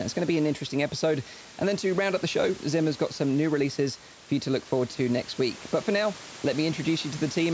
It's going to be an interesting episode. And then to round up the show, Zim has got some new releases for you to look forward to next week. But for now, let me introduce you to the team